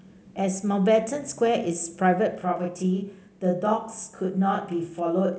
as Mountbatten Square is private property the dogs could not be followed